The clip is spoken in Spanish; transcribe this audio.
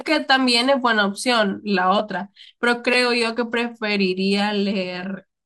que también es buena opción la otra, pero creo yo que preferiría leer